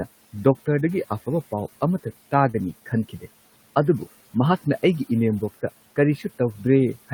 ꯗꯣꯛꯇꯔꯗꯒꯤ ꯑꯐꯕ ꯄꯥꯎ ꯑꯃꯠꯇ ꯇꯥꯒꯅꯤ ꯈꯟꯈꯤꯗꯦ ꯑꯗꯨꯕꯨ ꯃꯍꯥꯛꯅ ꯑꯩꯒꯤ ꯏꯅꯦꯝꯕꯣꯛꯇ ꯀꯔꯤꯁꯨ ꯇꯧꯗ꯭ꯔꯦ